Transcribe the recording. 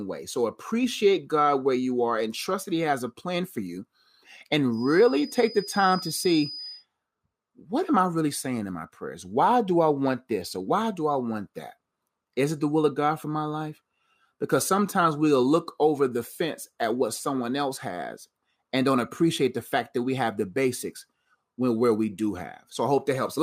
way. So appreciate God where you are and trust that He has a plan for you. And really take the time to see what am I really saying in my prayers? Why do I want this or why do I want that? Is it the will of God for my life? Because sometimes we'll look over the fence at what someone else has and don't appreciate the fact that we have the basics when where we do have. So I hope that helps. I